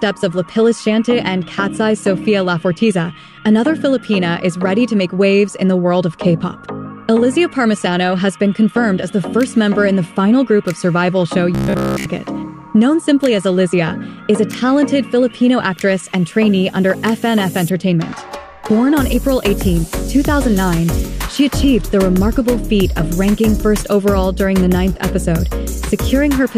of Lapillus Chanty and KATSEYE Sophia Laforteza, another Filipina is ready to make waves in the world of K-pop. Elisia Parmesano has been confirmed as the first member in the final group of survival show Universe Ticket. Known simply as Elisia, is a talented Filipino actress and trainee under F&F Entertainment. Born on April 18, 2009, she achieved the remarkable feat of ranking first overall during the ninth episode, securing her